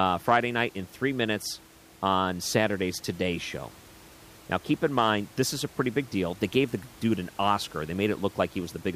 uh, Friday night in three minutes on Saturday's Today Show. Now, keep in mind, this is a pretty big deal. They gave the dude an Oscar. They made it look like he was the biggest